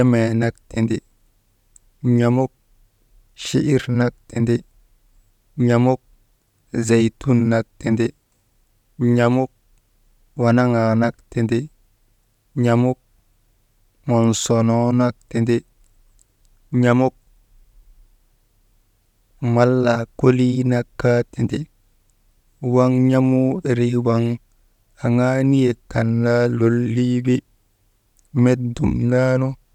nak tindi, n̰amuk chiir nak tindi, n̰amuk zeytun nak tindi, n̰amuk wanaŋaa nak tindi, n̰amuk monsonoo nak tindi, n̰amuk mallaa kolii nak kaa tindi, waŋ n̰amuu irii waŋ aŋaa niyek kan naa lolii wi, met dumnaanu